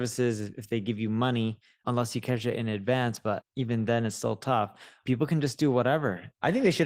services if they give you money unless you catch it in advance but even then it's still tough people can just do whatever i think they should